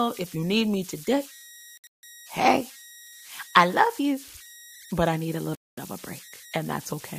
if you need me today, hey, I love you but I need a little of a break, and that's okay.